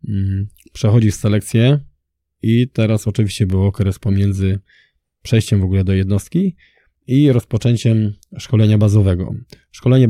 yy, mm, przechodzi selekcję i teraz oczywiście był okres pomiędzy przejściem w ogóle do jednostki i rozpoczęciem szkolenia bazowego. Szkolenie